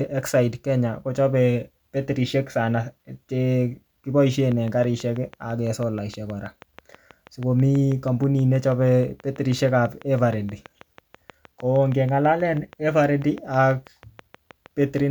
Exide Kenya kochape betirisiek sana che kiboisie en karishek, ak en solaishek kora. Sikomi kampunit nechope betirisiek ap everready. Ko ngeng'alalen everready ak betirit